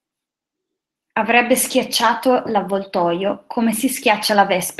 Avrebbe schiacciato l'avvoltoio come si schiaccia la vespa